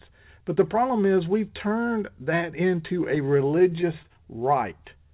But the problem is, we've turned that into a religious rite.